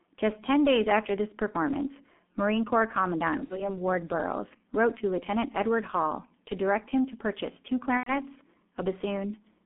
Just 10 days after this performance, Marine Corps Commandant Ward Burrows wrote to Lieutenant Edward Hall to direct him to purchase two clarinets, a bassoon,